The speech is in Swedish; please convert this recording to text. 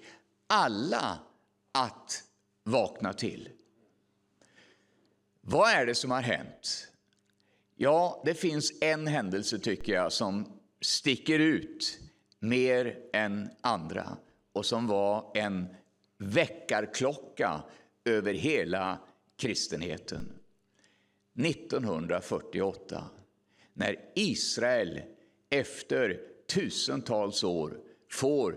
alla att vakna till. Vad är det som har hänt? Ja, det finns en händelse tycker jag som sticker ut mer än andra och som var en väckarklocka över hela kristenheten. 1948 när Israel efter tusentals år får